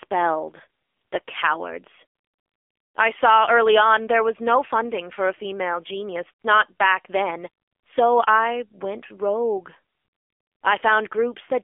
expelled. The cowards. I saw early on there was no funding for a female genius, not back then, so I went rogue. I found groups that